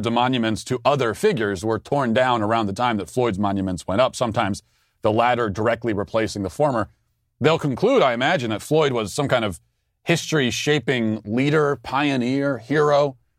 of monuments to other figures were torn down around the time that Floyd's monuments went up, sometimes the latter directly replacing the former. They'll conclude, I imagine, that Floyd was some kind of history shaping leader, pioneer, hero